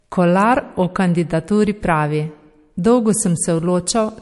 Kolar o kandidaturi pravi: "Dolgo sem se odločal,